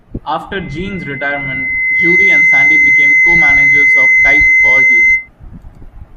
After Jean's retirement, Judy and Sandy become co-managers of Type for You.